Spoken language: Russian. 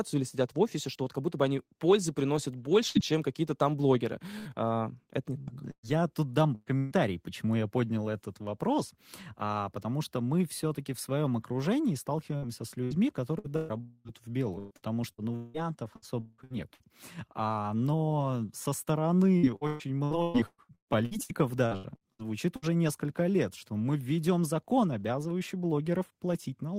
или сидят в офисе, что вот как будто бы они пользы приносят больше, чем какие-то там блогеры. А, это не так. Я тут дам комментарий, почему я поднял этот вопрос. А, потому что мы все-таки в своем окружении сталкиваемся с людьми, которые, да, работают в белую, потому что, ну, вариантов особых и нету. А, но со стороны очень многих политиков даже звучит уже несколько лет, что мы введем закон, обязывающий блогеров платить